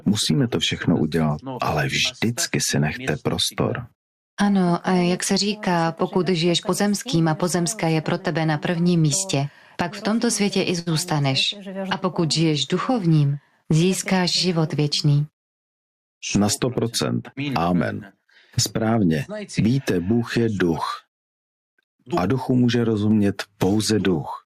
musíme to všechno udělat, ale vždycky si nechte prostor. Ano, a jak se říká, pokud žiješ pozemským a pozemská je pro tebe na prvním místě, pak v tomto světě i zůstaneš. A pokud žiješ duchovním, získáš život věčný. Na 100%. Amen. Správně. Víte, Bůh je duch. A duchu může rozumět pouze duch.